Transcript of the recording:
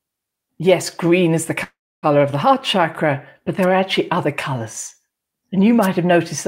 yes, green is the color of the heart chakra, but there are actually other colors. And you might have noticed